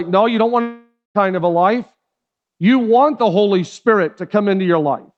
no, you don't want kind of a life. You want the Holy Spirit to come into your life.